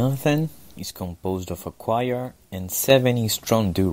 anthem is composed of a choir and seven stroonduran.